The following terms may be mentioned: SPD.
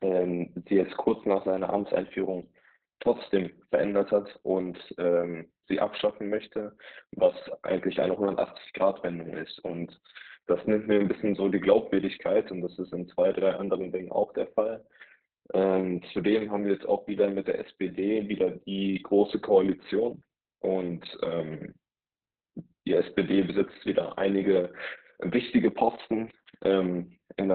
ähm, sie jetzt kurz nach seiner Amtseinführung trotzdem verändert hat und ähm, sie abschaffen möchte, was eigentlich eine 180-Grad-Wendung ist. Und das nimmt mir ein bisschen so die Glaubwürdigkeit und das ist in zwei, drei anderen Dingen auch der Fall. Ähm, zudem haben wir jetzt auch wieder mit der SPD wieder die große Koalition und ähm, die SPD besitzt wieder einige wichtige Posten ähm, in